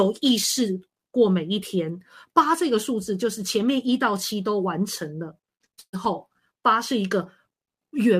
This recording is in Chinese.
意识。过每一天，八这个数字就是前面一到七都完成了之后，八是一个圆